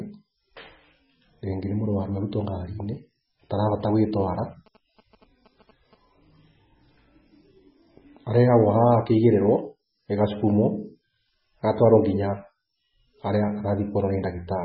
rĩngĩ nĩ mũrwaru arutwo ngari-inĩ ũtaravota gwĩtwara, arehagwo haha akaigĩrĩrwo, gĩgacukumũo, agatwarwo kinya harĩa arathiĩ kuonwo nĩ ndagĩtarĩ.